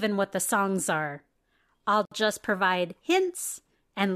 what the songs are. I'll just provide hints and